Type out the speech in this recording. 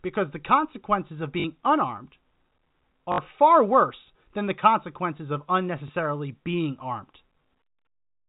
Because the consequences of being unarmed are far worse than the consequences of unnecessarily being armed.